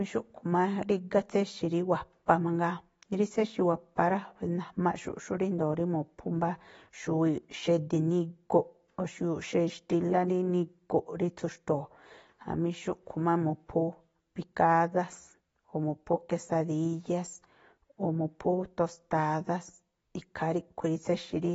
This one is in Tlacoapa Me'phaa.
xúꞌkhui̱ má rígá tséxi̱ rí wapa mangaa. Rí tséxi̱ wapa ra, najmaꞌxu̱ꞌ xú ríjndo̱o rí mu̱phú mbá xuwiꞌ xedi̱ nigu̱ꞌ, o̱ xu̱yuuꞌ xextílá rí nigu̱ꞌ rí tsu̱xto̱o̱, jamí xúꞌkhui̱ má mu̱phú pikádás, o̱ mu̱phú kesadíyás, o̱ mu̱phú tostádás, ikhaa ríꞌkhui̱ rí tséxi̱ rí